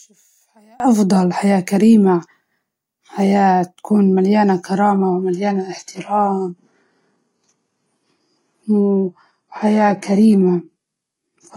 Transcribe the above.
بكرامة، تعيش ب تعيش بصحة، و إنها تكون موفرة كل